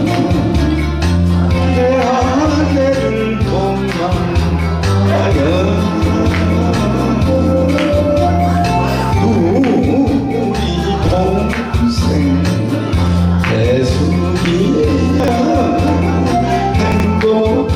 Sing.